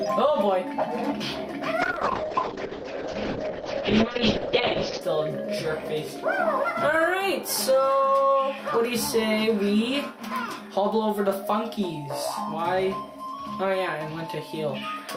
Oh boy. Even when he's dead, he's still a jerkface. Alright, so. What do you say we hobble over to Funkies? Why? Oh yeah, I went to heal.